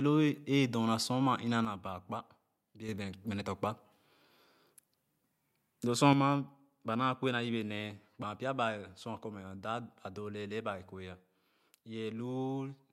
loo dorna sor maa ina naa baa kpa bee dem gbene fɔ̃kpa lo sor ama ba naa kue na yebe nee kpaa pya ba sua kor a dap doo leelee ma ba wee kue yeeh lu